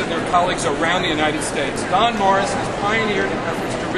of their colleagues around the United States. Don Morris has pioneered efforts to